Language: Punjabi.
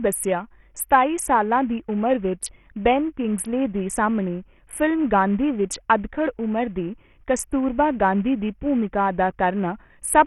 ਦੱਸਿਆ, ਸਤਾਈ ਸਾਲਾਂ ਦੀ ਉਮਰ ਵਿੱਚ ਬੈਨ ਕੀੰਗਜ਼ਲੇਅ ਦੇ ਸਾਹਮਣੇ ਫ਼ਿਲਮ ਗਾਂਧੀ ਵਿੱਚ ਅਧਖੜ੍ਹ ਉਮਰ ਦੇ ਕਸਤੂਰਬਾ ਗਾਂਧੀ ਦੀ ਭੂਮਿਕਾ ਅਦਾ ਕਰਨਾ ਸਭ